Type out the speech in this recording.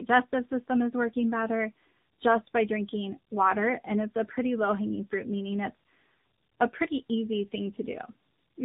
digestive system is working better just by drinking water. And it's a pretty low hanging fruit, meaning it's a pretty easy thing to do. We